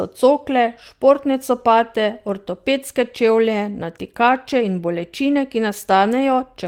cokle, športne copate, ortopedske čevlje, natikače in bolečine, ki nastanejo, če